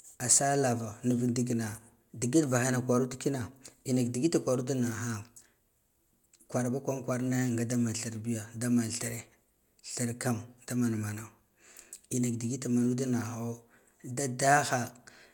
asa lava nuvab ndi kina digid bah ma kwarud ndikina maka digid kwaru nghaha k warba kwan kwarane ngada man thir biya dam an thire virkam da man man inka digid manu de nighaho do daha